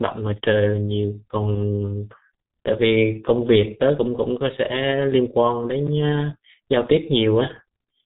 động ngoài trời là nhiều còn tại vì công việc tớ cũng cũng có sẽ liên quan đến ờ, giao tiếp nhiều á